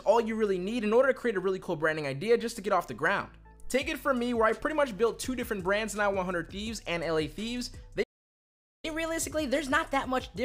all you really need in order to create a really cool branding idea just to get off the ground. Take it from me where I pretty much built two different brands now, 100 Thieves and LA Thieves. They realistically, there's not that much